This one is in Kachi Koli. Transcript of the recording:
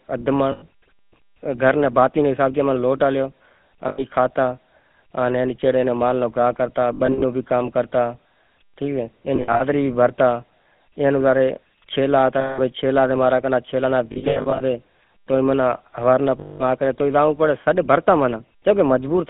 راند وگیرا رمی وری سبق بیزو لکھی وری نانجی منکی ہتی اوئے ناں بھی بھنڑاتو ای ناں تقریبن بئے میں آیو پسے وری بئے را پیپر